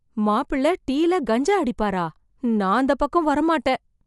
மாப்பிள்ள டீ ல கஞ்சா அடிப்பாரா? நான் அந்த பக்கம் வரமாட்டேன்